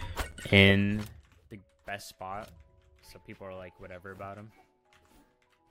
in the best spot, so people are like whatever about them.